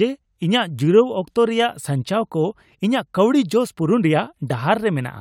ᱡᱮ ᱤᱧᱟᱹᱜ ᱡᱤᱨᱟᱹᱣ ᱚᱠᱛᱚ ᱨᱮᱭᱟᱜ ᱥᱟᱧᱪᱟᱣ ᱠᱚ ᱤᱧᱟᱹᱜ ᱠᱟᱹᱣᱰᱤ ᱡᱚᱥ ᱯᱩᱨᱩᱱ ᱨᱮᱭᱟᱜ ᱰᱟᱦᱟᱨ ᱨᱮ ᱢᱮᱱᱟᱜᱼᱟ